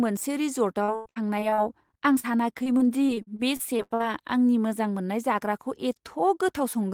मोनसे रिसर्टआव थांनायाव आं सानाखैमोन दि बे शेफआ आंनि मोजां मोन्नाय जाग्राखौ एथ' गोथाव संगोन